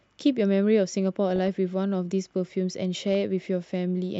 keep your memory of Singapore alive with one of these perfumes and share with your family